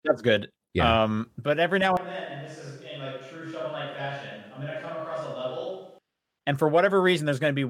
That's good. Yeah. Um, but every now and then, and this is in like true Shovel Knight fashion, I'm gonna come across a level and for whatever reason, there's going to be